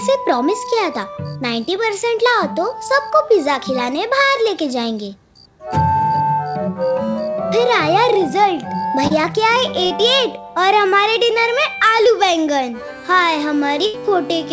से प्रॉमिस किया था 90 परसेंट लाओ तो सबको पिज्जा खिलाने बाहर लेके जाएंगे फिर आया रिजल्ट भैया के आए 88 और हमारे डिनर में आलू बैंगन हाय हमारी फोटे